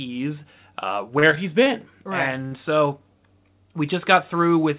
ease where he's been. Right. And so we just got through with